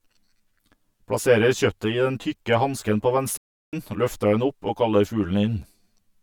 Plasserer kjøttet i den tykke hansken på venstrehånden, løfter den opp og kaller fuglen inn.